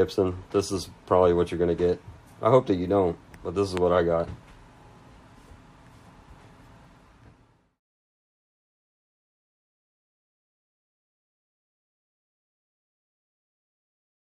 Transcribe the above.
Gibson, this is probably what you're gonna get. I hope that you don't, but this is what I got.